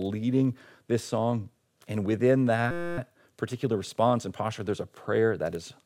leading this song. And within that particular response and posture, there's a prayer that is